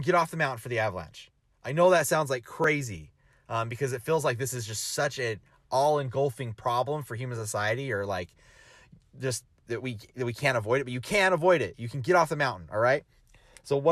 get off the mountain for the avalanche. I know that sounds like crazy um, because it feels like this is just such a all engulfing problem for human society or like just that we that we can't avoid it, but you can avoid it. You can get off the mountain, all right? So what